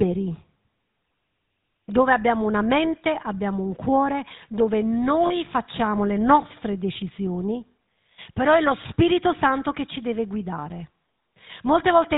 dove abbiamo una mente, abbiamo un cuore, dove noi facciamo le nostre decisioni, però è lo Spirito Santo che ci deve guidare. Molte volte